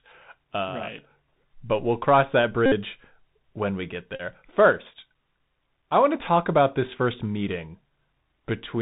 Uh, right. But we'll cross that bridge when we get there. First, I want to talk about this first meeting